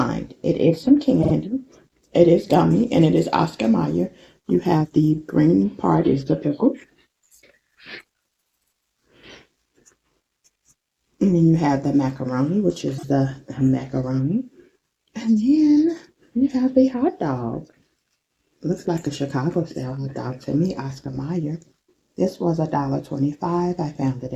find. It is some candy, it is gummy, and it is Oscar Mayer. You have the green part is the pickle, And then you have the macaroni, which is the, macaroni. And then you have the hot dog. Looks like a Chicago style hot dog to me, Oscar Mayer. This was a dollar twenty-five. I found it